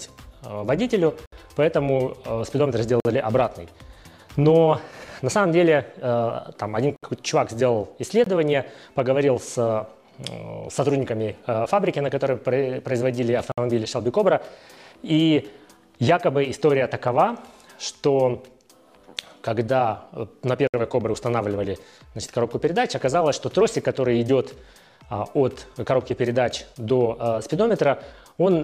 э, водителю, поэтому э, спидометр сделали обратный. Но на самом деле э, там один чувак сделал исследование, поговорил с сотрудниками фабрики, на которой производили автомобили Shelby Cobra, и якобы история такова, что когда э, на первой кобре устанавливали значит, коробку передач, оказалось, что тросик, который идет а, от коробки передач до а, спидометра, он